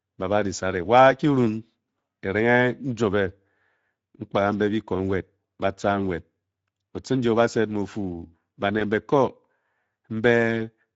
ba ba risare, wa ki-ruon erenghe nyi n-joube n-kpa kambe bi kor nwed ba tca nwed ochingi o-ba sed me o-fu baned mbe kor mbe-e